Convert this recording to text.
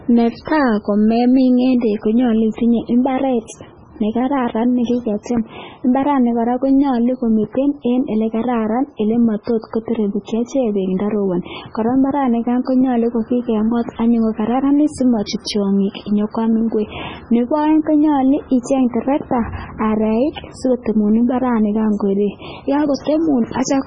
netai komemin ngendek ko nyalu itinye imbaret nekararan nekiketem. mbarani konyalu komitei olekararan ole matot kepchee beek kora mbaran nikonyalu kokakengot anyun kokararanit simachut tiangik nyokwam ngwek. nebaeng konyalu icheng trekta anan aeik sikotemun mbaranikai atiam kakotemun atiam